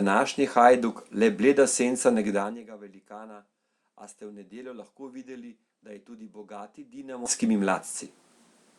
današnji Hajduk le bleda senca nekdanjega velikana, a ste v nedeljo lahko videli, da je tudi bogati Dinamo splitskimi mladci.